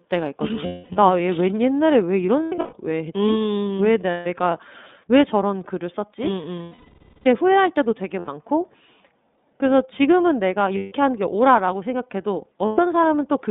때가 있거든요. 나 왜 옛날에 왜 이런 생각 왜 했지? 음. 왜 나, 내가 왜 저런 글을 썼지? 음, 음. 후회할 때도 되게 많고 그래서 지금은 내가 이렇게 하는 게 옳아라고 생각해도 어떤 사람은 또 그게